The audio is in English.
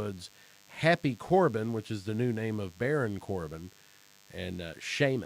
Woods, Happy Corbin, which is the new name of Baron Corbin, and uh,